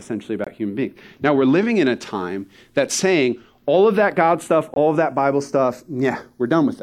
essentially about human beings. Now, we're living in a time that's saying all of that God stuff, all of that Bible stuff, yeah, we're done with